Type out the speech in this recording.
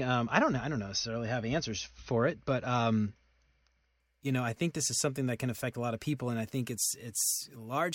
um, I don't know. I don't necessarily have answers for it, but um, you know, I think this is something that can affect a lot of people, and I think it's it's large